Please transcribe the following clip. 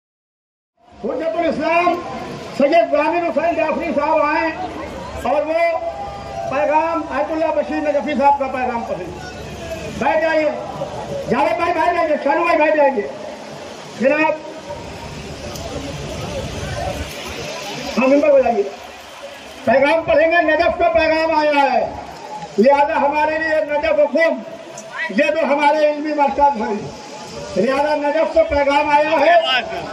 इस्लाम सैयद ग्रामीण हुसैन जाफरी साहब आए और वो पैगाम आयतुल्ला बशीर नजफी साहब का पैगाम पढ़े बैठ जाइए जावेद भाई बैठ जाइए शानू भाई बैठ जाइए जनाब हाँ मेम्बर हो जाइए पैगाम पढ़ेंगे नजफ का पैगाम आया है लिहाजा हमारे लिए नजफ हुकुम ये तो हमारे इलमी मरकज है रियाला नजब से पैगाम आया है